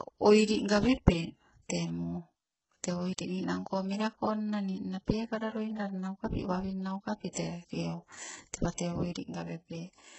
konna, ninna pekalaloida, annauka api, wamin nauka api, tee eu. Tewa tee oili gawepe.